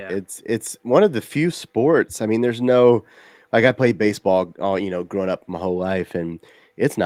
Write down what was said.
It's it's one of the few sports. I mean, there's no like I played baseball all you know growing up my whole life, and it's